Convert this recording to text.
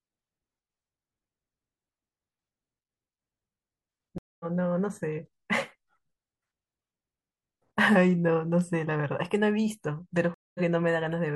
no, no sé, ay, no, no sé, la verdad, es que no he visto, te lo que no me da ganas de